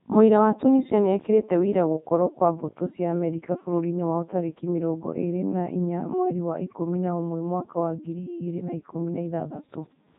Mũraia wa Tunisia nĩekĩrĩte wĩira gũkorwo kwa mbũtũ cia Amerika bũrũri-inĩ wao tarĩlki mirongo iri na inya mwei wa ikũmi na ũmwe mwaka wa ngiri igĩrĩ na ikũmi na ithathatũ